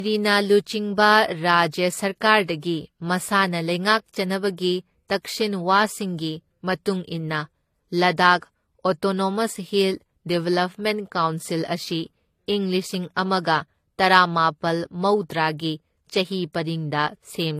ꯂꯨꯆꯤꯡꯕ ꯔꯥꯖ꯭ꯌ ꯁꯔꯀꯥꯔꯗꯒꯤ ꯃꯁꯥꯅ ꯂꯩꯉꯥꯛꯆꯅꯕꯒꯤ ꯇꯛꯁꯤꯟꯋꯥꯁꯤꯡꯒꯤ ꯃꯇꯨꯡ ꯏꯟꯅ Ladakh autonomous hill development council ꯑꯁꯤ ꯢꯪ ꯂꯤꯁꯤꯡ ꯑꯃꯒ ꯇꯔꯥꯃꯥꯄꯜ ꯃꯧꯗ꯭ꯔꯥꯒꯤ ꯆꯍꯤ ꯄꯔꯤꯡꯗ